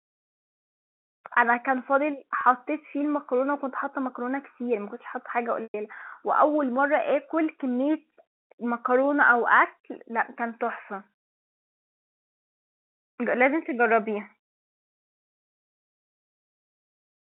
انا كان فاضل حطيت فيه المكرونه وكنت حاطه مكرونه كتير ما كنتش حاطه حاجه قليله واول مره اكل كميه مكرونه او اكل لا كان تحفه ج- لازم تجربيه